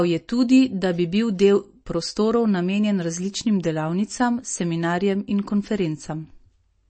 je tudi, da bi bil del prostorov namenjen različnim delavnicam, seminarjem in konferencam.